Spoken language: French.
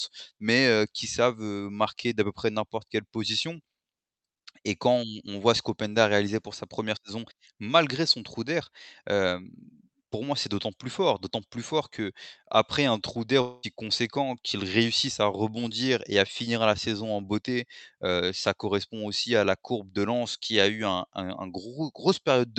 mais qui savent marquer d'à peu près n'importe quelle position. Et quand on, voit ce qu'Openda a réalisé pour sa première saison, malgré son trou d'air, euh, pour moi, c'est d'autant plus fort, d'autant plus fort que après un trou d'air conséquent, qu'il réussisse à rebondir et à finir la saison en beauté, euh, ça correspond aussi à la courbe de lance qui a eu un, grosse période de